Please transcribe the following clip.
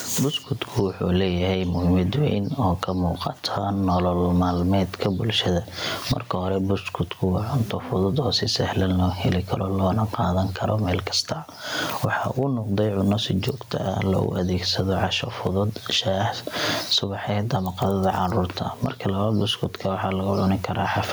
Buskudku wuxuu leeyahay muhiimad weyn oo ka muuqata nolol maalmeedka bulshada. Marka hore, buskudku waa cunto fudud oo si sahlan loo heli karo, loona qaadan karo meel kasta. Waxa uu noqday cunno si joogto ah loogu adeegsado casho fudud, shaah subaxeed ama qadada carruurta. Marka labaad, buskudka waxaa lagu cuni karaa